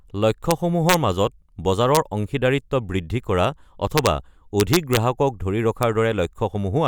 লক্ষ্যসমূহৰ মাজত বজাৰৰ অংশীদাৰীত্ব বৃদ্ধি কৰা অথবা অধিক গ্ৰাহকক ধৰি ৰখাৰ দৰে লক্ষ্যসমূহো